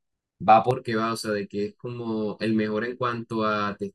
va porque va? O sea, de que es como el mejor en cuanto a